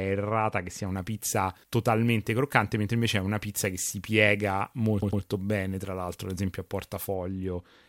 errata che sia una pizza totalmente croccante, mentre invece è una pizza che si piega molto bene, tra l'altro, ad esempio a portafoglio,